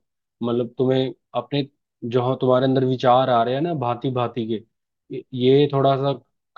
मतलब तुम्हें अपने जो हो- तुम्हारे अंदर विचार आ रहे हैं ना भांति भांति के ये ये थोड़ा सा